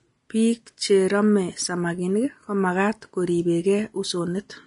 Biik che romei samakinik komakat koribegee usonet